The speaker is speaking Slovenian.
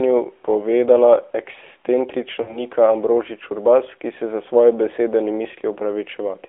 povedala ekscentrična Nika Ambrožič Urbas, ki se za svoje besede ne misli opravičevati.